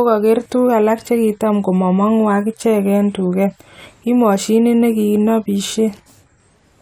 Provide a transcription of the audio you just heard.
kokoger tuguk alak chekitam komomogu akichek eng duket. Kimoshinit nekinobishen.